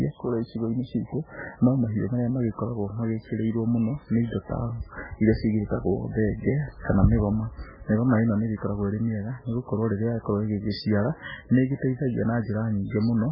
kũrĩa icigo-inĩ citũ, no mahiũ marĩa magĩkoragwo magĩkĩrĩirwo mũno, nĩ indo ta irĩa cigĩtagwo thenge, kana mĩgoma. Mĩgoma ĩno nĩ ĩgĩkorwo ĩrĩ mĩega, nĩ gũkorwo rĩrĩa yakorwo ĩgĩgĩciara, nĩ ĩgĩteithagia na njĩra nyingĩ mũno,